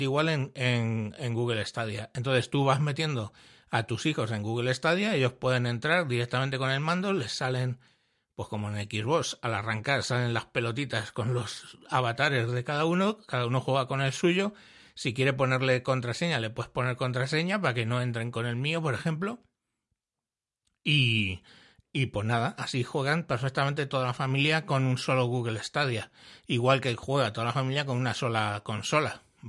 igual en, en, Google Stadia. Entonces tú vas metiendo a tus hijos en Google Stadia, ellos pueden entrar directamente con el mando, les salen, pues como en Xbox, al arrancar salen las pelotitas con los avatares de cada uno, cada uno juega con el suyo. Si quiere ponerle contraseña, le puedes poner contraseña para que no entren con el mío, por ejemplo. Y, y pues nada, así juegan perfectamente toda la familia con un solo Google Stadia, igual que juega toda la familia con una sola consola,